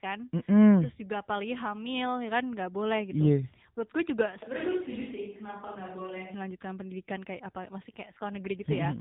kan mm -mm. terus juga apalagi hamil ya kan nggak boleh gitu yeah. menurut gue juga sebenarnya gue setuju sih kenapa nggak boleh melanjutkan pendidikan kayak apa masih kayak sekolah negeri gitu ya